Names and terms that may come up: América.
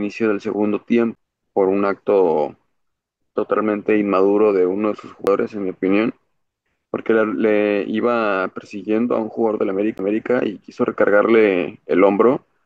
inicio del segundo tiempo, por un acto totalmente inmaduro de uno de sus jugadores, en mi opinión, porque le, le iba persiguiendo a un jugador del América y quiso recargarle el hombro,